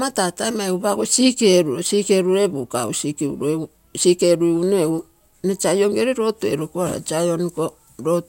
tatai maigupa apo sik elulo, sik elulo e buka hausik alo. Egu, egu sik eluigu nne egu nne saion gele lotu eroku-ala. Saion nko lotu